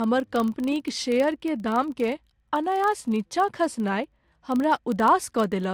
हमर कम्पनीक शेयर के दाम केँ अनायास नीचा खसनाय हमरा उदास कऽ देलक।